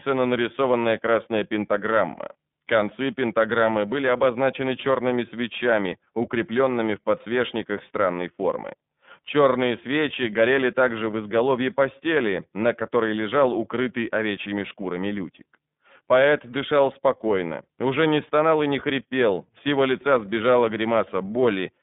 нарисованная красная пентаграмма. Концы пентаграммы были обозначены черными свечами, укрепленными в подсвечниках странной формы. Черные свечи горели также в изголовье постели, на которой лежал укрытый овечьими шкурами лютик. Поэт дышал спокойно, уже не стонал и не хрипел, с его лица сбежала гримаса боли,